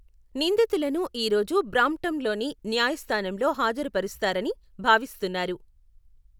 నిందితులను ఈరోజు బ్రాంప్టన్లోని న్యాయస్థానంలో హాజరు పరుస్తారని భావిస్తున్నారు.